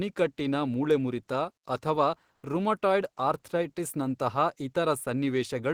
ಮಣಿಕಟ್ಟಿನ ಮೂಳೆಮುರಿತ ಅಥವಾ ರುಮಟಾಯ್ಡ್ ಅರ್ಥೈಟಿಸ್ನಂತಹ ಇತರ ಸನ್ನಿವೇಶಗಳು